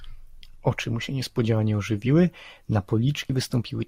"Oczy mu się niespodzianie ożywiły, na policzki wystąpiły